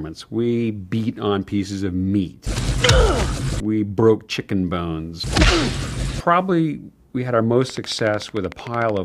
We beat on pieces of meat. We broke chicken bones. Probably we had our most success with a pile of